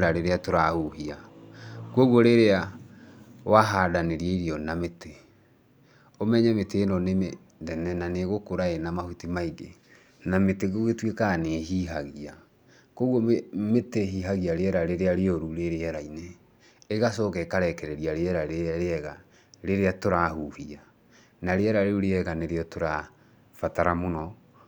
rĩrĩa tũrahuhia, koguo rĩrĩa wahandanĩria irio na mĩtĩ, ũmenye mĩtĩ ĩno nĩ mĩnene na nĩ ĩgũkũra ĩna mahuti maingĩ, na mĩtĩ gũgĩtuĩkaga nĩ ĩhihagia, koguo mĩtĩ ĩhihagia rĩera rĩrĩa rĩũru rĩ rĩera-inĩ, ĩgacoka ĩkarekereria rĩera rĩrĩa rĩega rĩrĩa tũrahuhia, na rĩera rĩu rĩega nĩrĩo tũrabatara mũno,